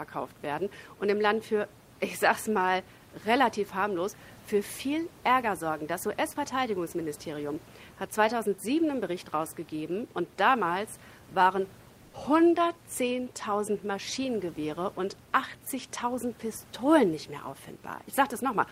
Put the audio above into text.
verkauft werden und im Land für ich sag's mal relativ harmlos, für viel Ärger sorgen. Das US-Verteidigungsministerium hat 2007 einen Bericht rausgegeben und damals waren 110.000 Maschinengewehre und 80.000 Pistolen nicht mehr auffindbar. Ich sage das nochmal,